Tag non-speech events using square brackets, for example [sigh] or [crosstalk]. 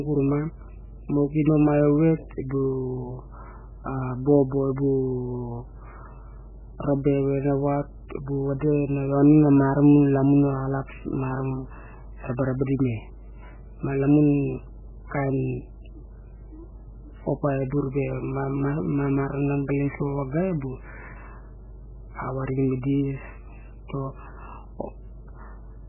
xure ma lok inom ma evet ebua bobo rabe vexenavat ebu vede lone ne malamun axalap malamun araba raba di me malamun kaen opa ebu ribe maranan baling. So vaga ebu ava rigen midi [hesitation]